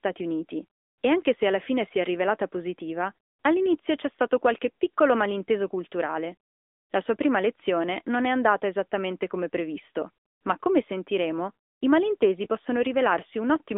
Stati Uniti, e anche se alla fine si è rivelata positiva, all'inizio c'è stato qualche piccolo malinteso culturale. La sua prima lezione non è andata esattamente come previsto, ma come sentiremo, i malintesi possono rivelarsi un ottimo